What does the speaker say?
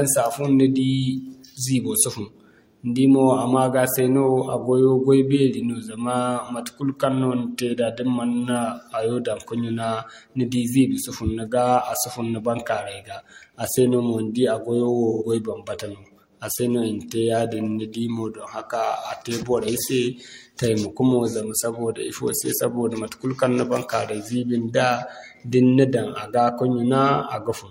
safun ni di ziibo si fun. Ni di mo a maga se no a gwayo goy beeri no zama matekul kaŋ no ni te da, da ni mana hayo daŋ ka ɲuna ni di ziibi si fun ni ga a si fun ni baŋkaaray ga. A se no mo ni di a gwayo goy bambata no a se no i na te yaadin ni di mo doŋ haka, a te boray se taimako mo zama saboda ifo se saboda matekul kaŋ ni baŋkaaray ziibi nda da ni na daŋ a ga, a ga funu.